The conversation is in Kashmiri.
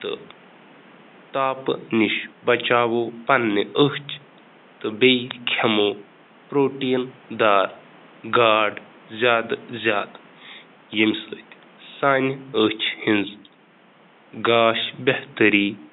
کٔرِو پنٕنۍ أچھ بچاو، اصل حفظان صحتٕچ مشق کٔرِو، ورزش کٔرِو تہٕ طبی حالاتن ہُنٛد انتظام